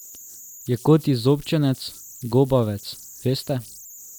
Je kot izobčenec, gobavec, veste?